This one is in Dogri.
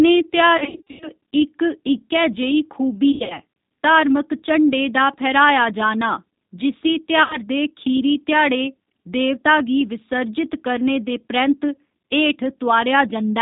इ'नें तेहारें च इक इक्कै जेही खूबी ऐ धार्मक झंडे दा फैह्‌राया जाना जिस्सी तेहार दे खीरी ध्याड़े देवता गी विसर्जित करने दे परैंत्त हेठ तोआरेआ जंदा